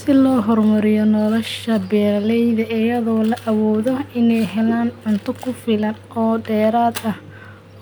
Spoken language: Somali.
Si loo horumariyo nolosha beeralayda iyadoo la awoodo inay helaan cunto ku filan oo dheeraad ah